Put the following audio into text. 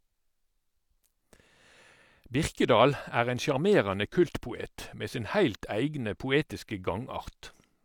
Birkedal er ein sjarmerande kultpoet med sin heilt eigne poetiske gangart.